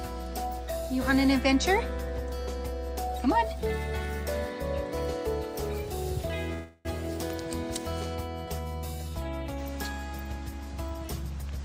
You on an adventure? Come on.